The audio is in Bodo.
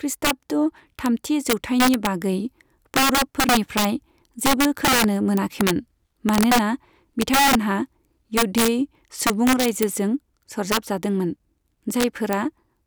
खृष्टाब्द थामथि जौथायनि बागै पौरवफोरनिफ्राय जेबो खोनानो मोनाखैमोन, मानोना बिथांमोनहा यौधेय सुबुं रायजोजों सरजाबजादोंमोन, जायफोरा